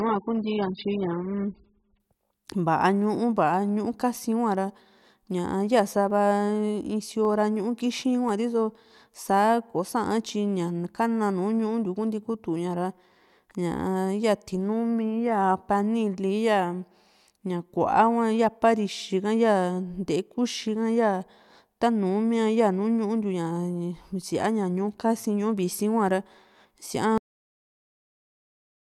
kuntia tyi ña va´a ñuu va´a ñuu kasii huara ña yaa sava isioo ra ñuu kixi so sa ko sa´a tyi ña ka´na nùù ñuu ntiu kunti kuu tu´ña ra ñaa yaa tinumi, yaa panili yaa, ñakua hua ya parixi ha yaa nte´e kuxi ka yaa, tanu mia yaa nùù ñuu ntiu siaña ñuu kasi´n ñuu visi´n huara siaa